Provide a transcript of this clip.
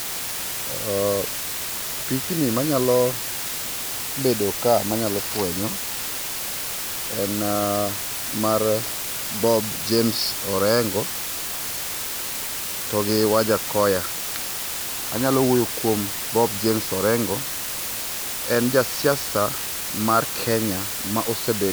Pichni manyalo bedo ka manyalo fuenyo, en mar Bob James Orengo to gi Wajakoyah. Anyalo wuoyo kuom Bob James Orengo. En jasiasa mar Kenya ma osebedo